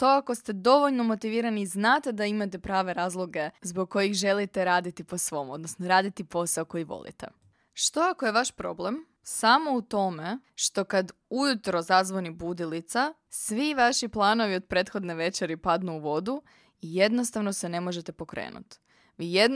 ako ste dovoljno motivirani i znate da imate prave razloge zbog kojih želite raditi po svom, odnosno raditi posao koji volite? Što ako je vaš problem samo u tome što kad ujutro zazvoni budilica, svi vaši planovi od prethodne večeri padnu u vodu i jednostavno se ne možete pokrenuti? Vi